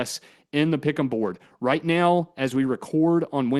in the pick 'em board. Right now, as we record on